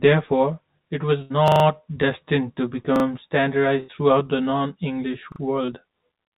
Therefore, it was not destined to become standardized throughout the non-English world.